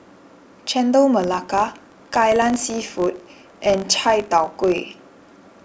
Chendol Melaka Kai Lan Seafood and Chai Tow Kuay